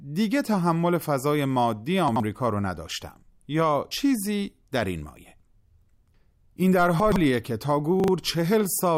دیگه تحمل فضای مادی آمریکا رو نداشتم یا چیزی در این مایه این در حالیه که تاگور چهل سال